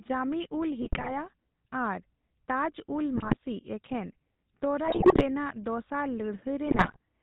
ᱡᱟᱹᱢᱤᱼᱩᱞᱼᱦᱤᱠᱟᱭᱟ ᱟᱨ ᱛᱟᱡᱽᱼᱩᱞᱼᱢᱟᱥᱤ ᱮᱠᱷᱮᱱ ᱛᱚᱨᱟᱭᱤᱱ ᱨᱮᱱᱟᱜ ᱫᱚᱥᱟᱨ ᱞᱟᱹᱲᱦᱟᱹᱭ ᱨᱮᱱᱟᱜ